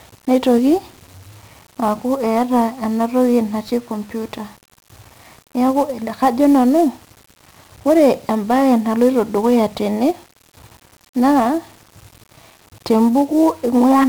Nitoki, aku eeta enatoki natii computer. Neeku kajo nanu, ore ebae naloito dukuya tene, naa tebuku ing'ura